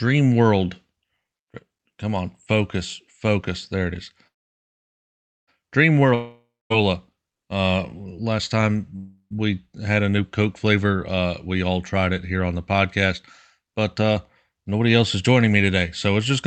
Dreamworld. Come on, focus, focus. There it is. Dreamworld Coca-Cola. Uh, last time we had a new Coke flavor. Uh, we all tried it here on the podcast, but uh, nobody else is joining me today, so it's just